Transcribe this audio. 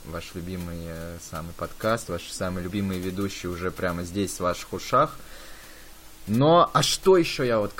ваш любимый э, самый подкаст, ваши самые любимые ведущие уже прямо здесь, в ваших ушах. Но, а что еще я вот,